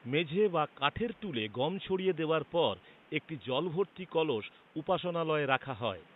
মেঝে বা কাঠের টুলে গম ছড়িয়ে দেওয়ার পর, একটি জল ভর্তি কলস উপাসনালয়ে রাখা হয়।